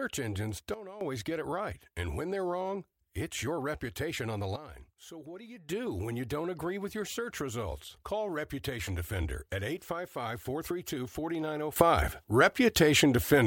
engines don't always get it right, and when they're wrong, it's your reputation on the line. So what do you do when you don't agree with your search results? Call Reputation Defender at 855-432-4905. Reputation Defender